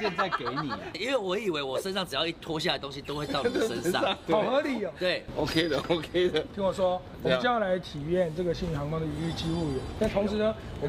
件再给你，因为我以为我身上只要一脱下来东西都会到你身上，好合理哦。对，OK 的，OK 的。听我说，我们就要来体验这个新航空的一翼机务员，但同时呢，我